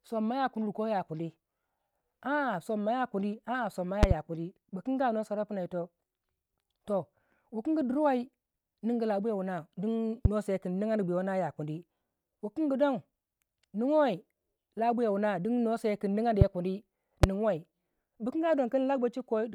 somaya nye kundu ho ya kundu ra soma ya kundi suma ya ya kundi bukunga nor saroh puma yitoh toh wukun gu durai nungu labuya wuna nor se kun bu ya wuna yakundi wuwingi don ningu wei din nor se kun ningandi yeh kundi ning uwei bukunga